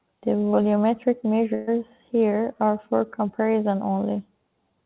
The volumetric measures here are for comparison only.